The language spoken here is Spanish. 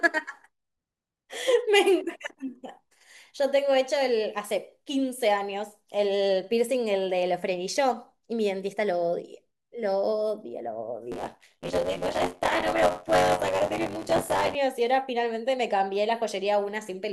Me encanta. Yo tengo hecho el, hace 15 años, el piercing, el del frenillo, y mi dentista lo odia. Lo odia, lo odia. Y yo tipo, ya está, no me lo puedo sacar, tiene muchos años. Y ahora finalmente me cambié la joyería a una sin